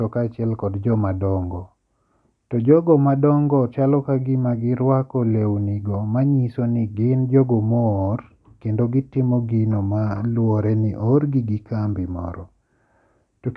kachiel kod jomadongo. To jogo madongo chalo kagima girwako lewni go manyiso ni gin jogo mo or kendo gitimo gino maluwore ni o or gi gi kambi moro. To